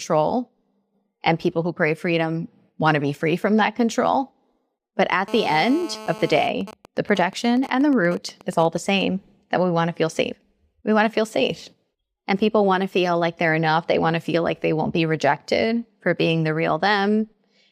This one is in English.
control, and people who crave freedom want to be free from that control. But at the end of the day, the protection and the root is all the same that we want to feel safe. We want to feel safe. And people want to feel like they're enough. They want to feel like they won't be rejected for being the real them.